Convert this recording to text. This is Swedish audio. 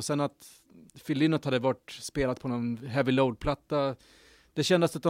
och sen att Phil Lynott hade varit spelat på någon heavy load-platta, det kändes att